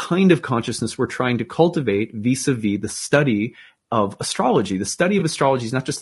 kind of consciousness we're trying to cultivate vis a vis the study of astrology. The study of astrology is not just